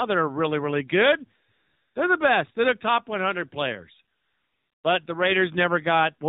that are really really good. They're the best. They're the top 100 players. But the Raiders never got, well,